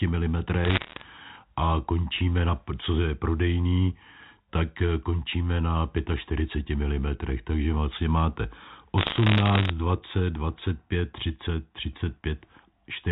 mm a končíme na, co je prodejní, tak eh, končíme na 45 mm, takže vlastně máte 18, 20, 25, 30, 35,